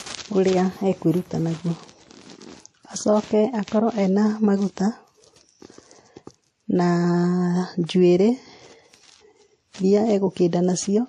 ũrĩa ekũĩruta naguo, acoke akorwo ena maguta na njuĩrĩ iria egũkĩnda nacio.